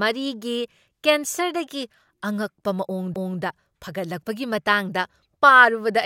ꯃꯔꯤꯒꯤ ꯀꯦꯟꯁꯔꯗꯒꯤ ꯑꯉꯛꯄ ꯃꯑꯣꯡꯗ ꯐꯒꯠꯂꯛꯄꯒꯤ ꯃꯇꯥꯡꯗ ꯄꯥꯔꯨꯕꯗ